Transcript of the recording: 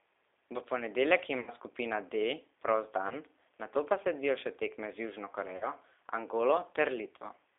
V ponedeljek ima skupina D prost dan, nato pa sledijo še tekme z Južno Korejo, Angolo ter Litvo.